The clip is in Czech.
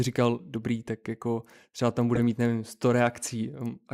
říkal, dobrý, tak jako třeba tam bude mít, nevím, 100 reakcí a